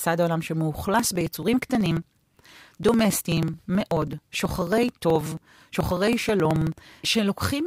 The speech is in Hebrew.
העולם, שמאוכלס ביצורים קטנים, דומסטיים מאוד, שוחרי טוב, שוחרי שלום, שלוקחים